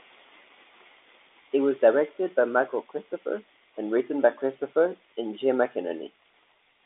It was directed by Michael Cristofer and written by Cristofer and Jay McInerney.